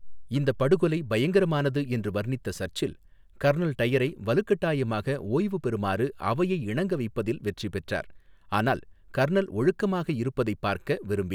இந்த படுகொலை 'பயங்கரமானது' என்று வர்ணித்த சர்ச்சில், கர்னல் டயரை வலுக்கட்டாயமாக ஓய்வு பெறுமாறு அவையை இணங்க வைப்பதில் வெற்றி பெற்றார், ஆனால் கர்னல் ஒழுக்கமாக இருப்பதை பார்க்க